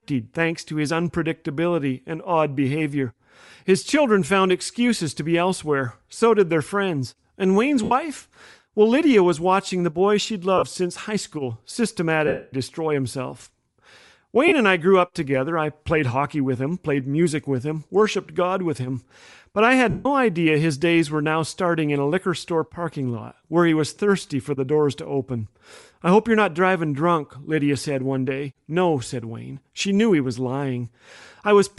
emptied thanks to his unpredictability and odd behavior. His children found excuses to be elsewhere, so did their friends. And Wayne's wife? Well, Lydia was watching the boy she'd loved since high school systematically destroy himself. Wayne and I grew up together. I played hockey with him, played music with him, worshiped God with him. But I had no idea his days were now starting in a liquor store parking lot where he was thirsty for the doors to open. I hope you're not driving drunk, Lydia said one day. No, said Wayne. She knew he was lying. I was